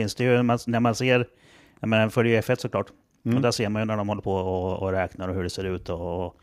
finns det ju, när man ser, jag menar, följer F1 såklart. Mm. Och där ser man ju när de håller på och, och räknar och hur det ser ut och, och